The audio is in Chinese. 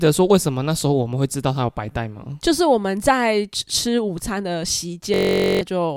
得说为什么那时候我们会知道他有白带吗？就是我们在吃午餐的席间，就